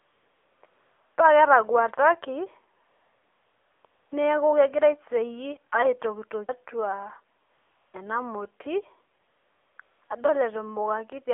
Pa ketaguataki, neeku kegira aiseyie aitokitok tiatua enamoti, adol etumukaki